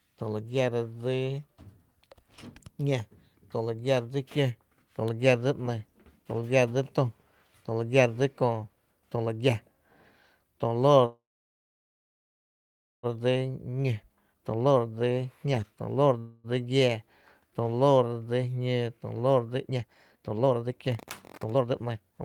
tü lu gia dsi ‘ña, tü lu gia dsi kió, tü lu gia dsi ‘ny, tü lu gia dsi tu, tü lu gia dsi köö, tü lu giⱥ, tulóó dsi ñó, tulóó dsi jñá, tulóó dsi giⱥⱥ, tulóó dsi jñóo, tulóó dsi ‘ña, tulóó dsi kió, tulóó dsi ‘ny,